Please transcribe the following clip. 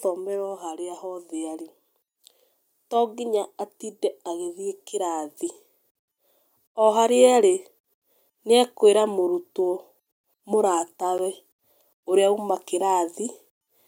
agũthomera o haria arĩ, to nginya atinde agĩthiĩ kĩrathi o harĩa arĩ, nĩ ekwĩra mũrutwo mũratawe ũrĩa uma kĩrathi